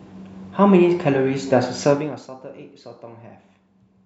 how many calories does a serving of salted egg sotong have